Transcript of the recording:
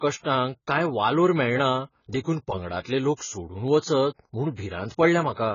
कश्टांक कांय वालोर मेळना देखून पंगडांतले लोक सोडून वचत म्हूण भिरांत पडल्या म्हाका.